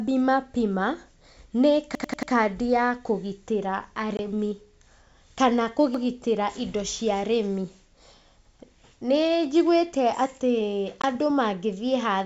BIMA PIMA nĩ kandi ya kũgitĩra arĩmi kana kũgitrĩa ĩndo cia arĩmi, nĩ njiguĩte atĩ andũ mangĩthiĩ